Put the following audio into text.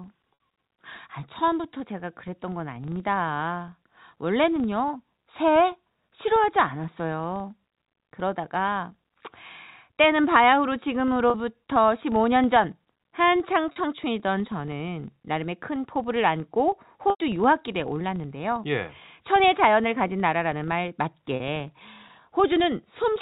아, 처음부터 제가 그랬던 건 아닙니다. 원래는요, 새 싫어하지 않았어요. 그러다가, 때는 바야흐로 지금으로부터 15년 전, 한창 청춘이던 저는 나름의 큰 포부를 안고 호주 유학길에 올랐는데요. 예. 천혜 자연을 가진 나라라는 말 맞게 호주는 숨쉬는